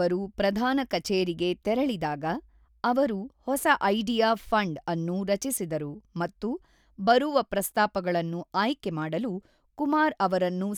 ಅವರು ಪ್ರಧಾನ ಕಛೇರಿಗೆ ತೆರಳಿದಾಗ, ಅವರು ಹೊಸ ಐಡಿಯಾ ಫಂಡ್ ಅನ್ನು ರಚಿಸಿದರು ಮತ್ತು ಬರುವ ಪ್ರಸ್ತಾಪಗಳನ್ನು ಆಯ್ಕೆ ಮಾಡಲು ಕುಮಾರ್ ಅವರನ್ನು